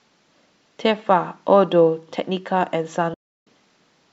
Tefal Audio Technica and Sunmaid